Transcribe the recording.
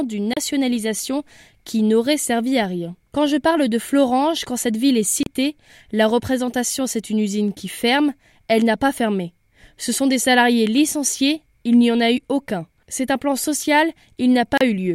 d'une nationalisation qui n'aurait servi à rien. Quand je parle de Florange, quand cette ville est citée, la représentation c'est une usine qui ferme, elle n'a pas fermé. Ce sont des salariés licenciés, il n'y en a eu aucun. C'est un plan social, il n'a pas eu lieu